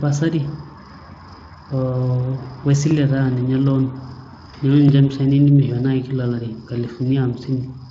bursary oo esile taa aa ninye loan, neeku ninche mpisaai nikindimi aishoo naai kila olari, nkalifuni amisini